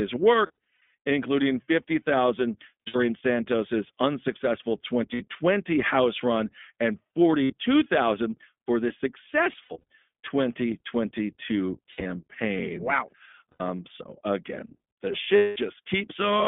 his work, including 50,000 during Santos's unsuccessful 2020 House run and 42,000 for the successful 2022 campaign. Wow. Um, so again, the shit just keeps on